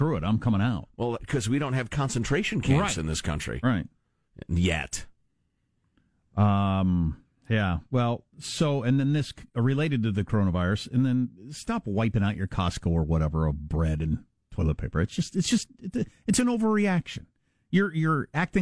it, I'm coming out. Well, because we don't have concentration camps right. in this country, right? Yet. Um. Yeah. Well, so, and then this related to the coronavirus, and then stop wiping out your Costco or whatever of bread and toilet paper. It's just, it's just, it's an overreaction. You're you're acting